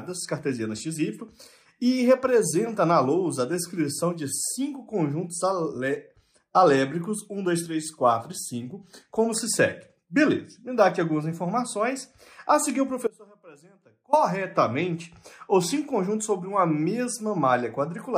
cartesianas x y e representa na lousa a descrição de cinco conjuntos ale, alébricos, 1, 2, 3, 4 e 5, como se segue. Beleza, me dá aqui algumas informações. A seguir, o professor corretamente os cinco conjuntos sobre uma mesma malha quadriculada